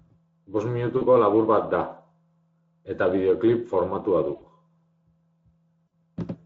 Bost minutuko labur bat da, eta bideoklip formatua du.